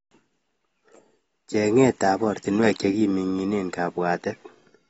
Chengset ap oratunwek chekiming'inie kapwatet